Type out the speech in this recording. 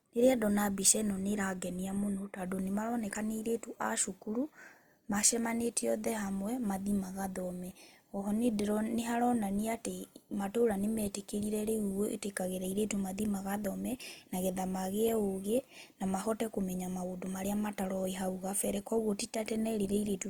Rĩrĩa ndona mbica ĩĩno nĩĩrangenia mũno tondũ nĩ maroneka nĩ airĩtu a cukuru, macemanĩtie oothe hamwe mathiĩ magathome, oho nĩharonania atĩ matũũra nĩ metĩkĩrire rĩu gwĩtĩkagĩra airĩtu mathiĩ magathome nagetha magĩe ũũgĩ na mahote kũmenya maũndũ marĩa mataroĩ hau gabere, koguo ti ta tene rĩrĩa airĩtu